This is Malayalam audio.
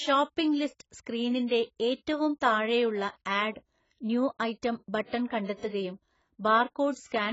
ഷോപ്പിംഗ് ലിസ്റ്റ് സ്ക്രീനിൻ്റെ ഏറ്റവും താഴെയുള്ള ആഡ് ന്യൂ ഐറ്റം ബട്ടൺ കണ്ടെത്തുകയും ബാർകോഡ് സ്കാൻ